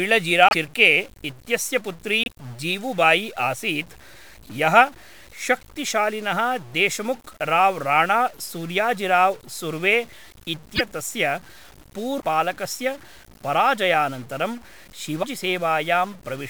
पिळजिराव् शिर्के इत्यस्य पुत्री जीवुबायि आसीत्, यः शक्तिशालिनः देशमुख् राव् राणा सूर्याजिराव् सुर्वे इत्यस्य तस्य पूर्वपालकस्य पराजयानन्तरं शिवाजिसेवायां